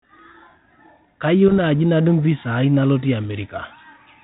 kayieu naaji nadung visa aai nalotie America